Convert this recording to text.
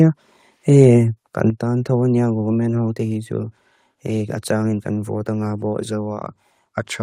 He kan tán tóvaníá govómen áhú te hí tsú. He kan achá ángin kan votan áhá bói záwa.